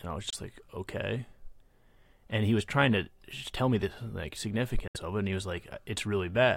And I was just like, okay. And he was trying to tell me the like significance of it, and he was like, uh, "It's really bad."